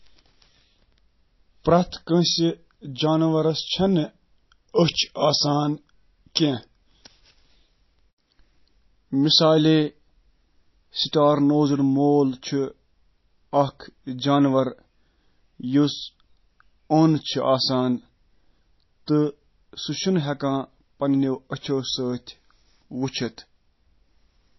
یہِ گژھہِ زانُن زِ پرٛٮ۪تھ جانورَس چھنہٕ أچھ آسان۔ تقریباً نَمتھ شیٚیہِ, فیصد جانورن ہٕنٛز بادشٲہی منٛز چھِ آپٹیکل سسٹم وچھنہٕ خٲطرٕ استعمال گژھان۔